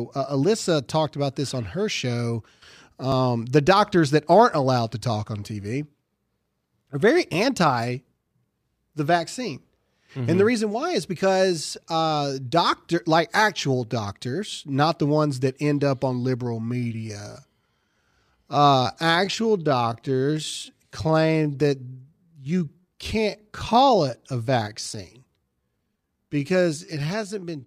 Uh, Alyssa talked about this on her show. Um, the doctors that aren't allowed to talk on TV are very anti the vaccine. Mm-hmm. And the mm-hmm. reason why is because uh, doctor, like actual doctors, not the ones that end up on liberal media, uh, actual doctors claim that you can't call it a vaccine because it hasn't been